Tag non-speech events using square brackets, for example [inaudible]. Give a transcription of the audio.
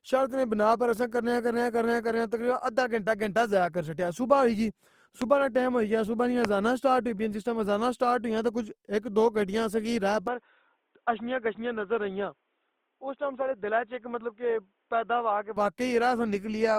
شرط نی بنا پر اساں کرنیاں کرنیاں کرنیاں کرنیاں تقریبا ادّا گھنٹہ گھنٹہ ضائع کر شڈیا صبح ہوئی گئی صبح نہ ٹایم ہو ئی گیا صبح نیں اذانہ اسٹارٹ ہوئی پین جس ٹیم اذانہ سٹارٹ ہوئییاں تا کچھ ہیک دو گَڈیاں اسیں کی ریھ پر اچھنیاں گچھنیا نظر ائیاں اس ٹیم ساڑے دلے اچ ایک مطلب کہ پیدا ہوا کہ واقعی ہرا اساں نکلیے [hesitation]